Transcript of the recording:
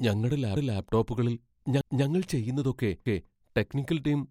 ഞങ്ങടെ ലാപ് ടോപ്പുകളിൽ ഞങ്ങൾ ചെയ്യുന്നതൊക്കെ ടെക്നിക്കൽ ടീം